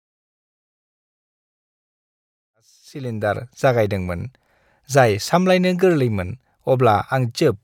इन्डेन गेसआ मोनसे फिसा फाइबार ग्लास सिलिन्डार जागायदोंमोन जाय सामलायनो गोरलैमोन अब्ला आं जोबोद